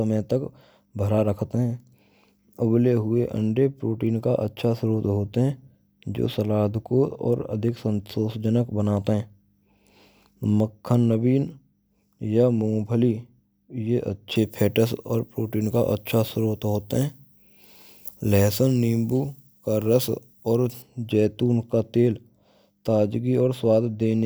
samay tak bhara rakhate hain. Ubale hue ande protein ka acha strot hote hain. Jo salaad ko aur adhik santoshjanak banate hai. Makkhan naveen ya moongfali. Yah ache fatas aur proteen ka achchha strot hoat hai. Lahasun nimboo ka ras aur jaitun ka tel taajagee aur svaad dene